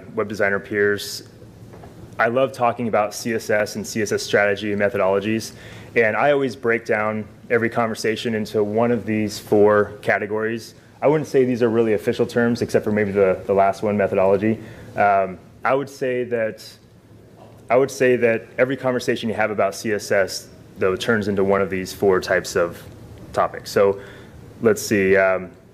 web designer peers, I love talking about CSS and CSS strategy and methodologies. And I always break down every conversation into one of these four categories. I wouldn't say these are really official terms, except for maybe the, the last one, methodology. Um, I would say that I would say that every conversation you have about CSS, though turns into one of these four types of topics. So let's see. Um,